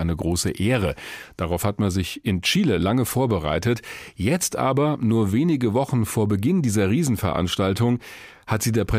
eine große Ehre. Darauf hat man sich in Chile lange vorbereitet. Jetzt aber, nur wenige Wochen vor Beginn dieser Riesenveranstaltung, hat sie der